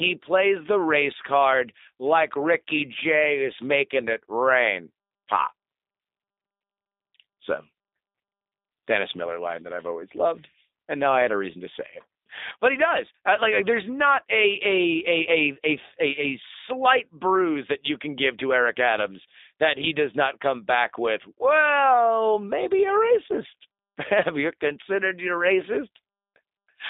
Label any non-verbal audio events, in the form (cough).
he plays the race card like Ricky Jay is making it rain. Pop. So, Dennis Miller line that I've always loved. And now I had a reason to say it. But he does. Uh, like, like, there's not a a, a a a a slight bruise that you can give to Eric Adams that he does not come back with. Well, maybe you're racist. (laughs) Have you considered you're racist?